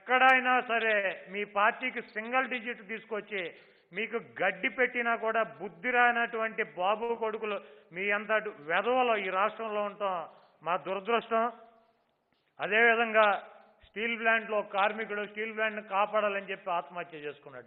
ఎక్కడైనా సరే మీ పార్టీకి సింగిల్ డిజిట్ తీసుకొచ్చి మీకు గడ్డి పెట్టినా కూడా బుద్ధి రానటువంటి బాబు కొడుకులు మీ అంతటి వెధవలో ఈ రాష్ట్రంలో ఉంటాం మా దురదృష్టం అదేవిధంగా స్టీల్ ప్లాంట్లో కార్మికుడు స్టీల్ ప్లాంట్ని కాపాడాలని చెప్పి ఆత్మహత్య చేసుకున్నాడు